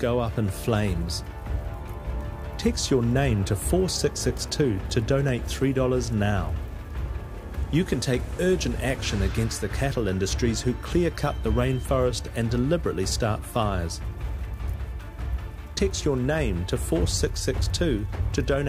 go up in flames. Text your name to 4662 to donate $3 now. You can take urgent action against the cattle industries who clear cut the rainforest and deliberately start fires. Text your name to 4662 to donate